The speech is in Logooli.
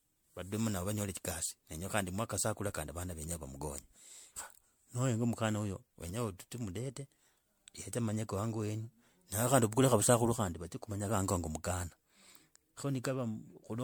vadimamo nivanyola ekasi. Enywe kandi mwakasakula kandi vana venye vamkonye. No henga mkana oyo wenya otute omdete yedze amanyoko hango wenu na kandi ovukule avasakuli kandi vadzie kumanyako wangemkana, ka nikava